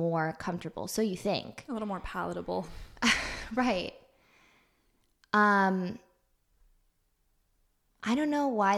more comfortable. So you think a little more palatable. right. Um, I don't know why